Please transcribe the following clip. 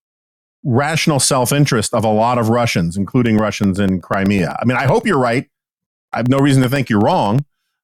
rational self interest of a lot of Russians, including Russians in Crimea. I mean, I hope you're right. I have no reason to think you're wrong,